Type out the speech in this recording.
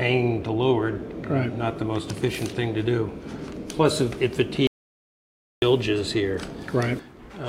hanging to leeward. Right. Not the most efficient thing to do. Plus, it, fatigues bilges here. Right.